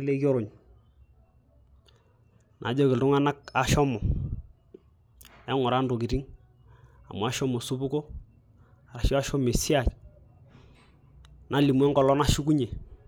naiteleki orony najoki iltung'anak ashomo eng'ura intokitin amu ashomo osupuko ashua ashomo esiai nalimu enkolong nashukunyie